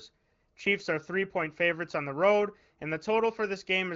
Chiefs are three point favorites on the road, and the total for this game is